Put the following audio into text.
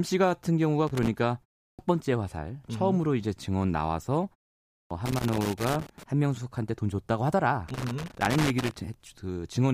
씨 같은 경우가 그러니까 첫 번째 화살 음. 처음으로 이제 증언 나와서 어, 한만호가 한명숙한테 돈 줬다고 하더라. 음. 라는 얘기를 제, 그